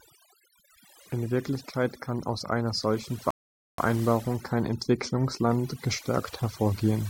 In Wirklichkeit kann aus einer solchen Vereinbarung kein Entwicklungsland gestärkt hervorgehen.